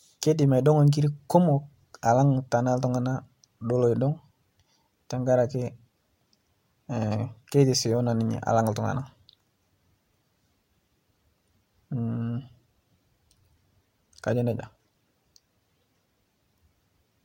keidim aidong'o inkiri kumok alang tana iltungana duo loidong' te ngaraki, keitosioyo naa ninye alang ltungana, kajo neja.